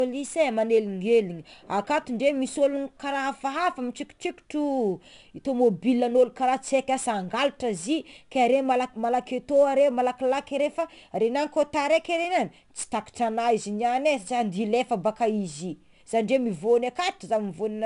pôlisy magnelingelina, akato ndre misy ologno kara hafahafa mitsikotsikotro tômôbilan'olo kara tsy eky asa angalatra zy ke are malak- malaky atô are malakilaky are, are niany koa tareky are niany tsy takatrana izy niany e tsy ande hilefa baka izy zah ndray mivôny akaty zah mivôny